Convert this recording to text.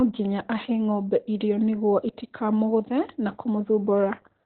nginya ahe ng'ombe Irio nĩguo itikamũgũthe na kũmũthumbũra.